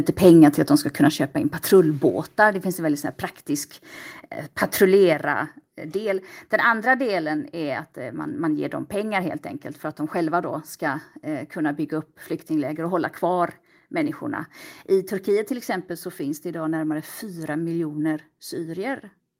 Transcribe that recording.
lite pengar till att de ska kunna köpa in patrullbåtar. Det finns en väldigt sån praktisk eh, patrullera-del. Eh, Den andra delen är att man, man ger dem pengar helt enkelt för att de själva då ska kunna bygga upp flyktingläger och hålla kvar människorna. I Turkiet till exempel så finns det idag närmare 4 miljoner syrier